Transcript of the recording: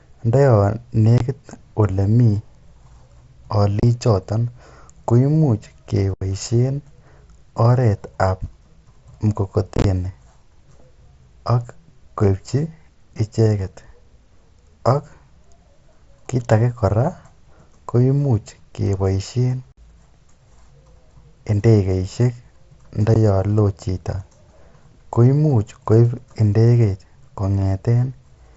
ndo yoon nekit olemii olichoton koimuch keboishen oreetab mokokoteni ak keibchi icheket ak kiit akee keboishen ndekeishek ndo yoon loo chito koimuch koib ndekeit kongeten